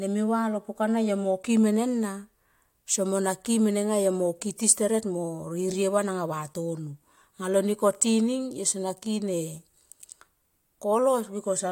me va lo pukana yo mo ki mene na somo na ki menga yo mo kiti steret yo mo ririe van alo vatono. Alo nekoti ning yo sona ki ne kolos bikos